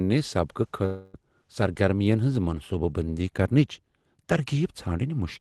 پننِہ سبقہٕ خٲطرٕ سرگرمین ہٕنز منصوبہٕ بندی کرنٕچ ترغیب ژھانڈنۍ مشکل